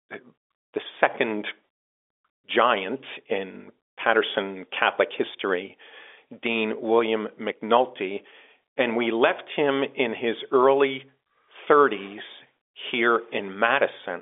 the second giant in Paterson Catholic history, Dean William McNulty. And we left him in his early 30s here in Madison.